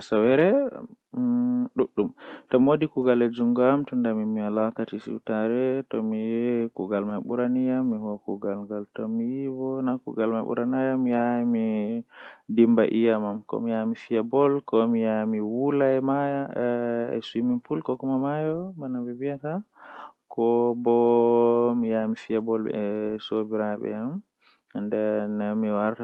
kanjum woni habre hakkunde himbe malla hakkunde lesdi be lesdi maadum haala ceede malla haala siyasa